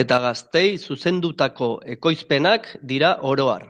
eta gazteei zuzendutako ekoizpenak dira oro har.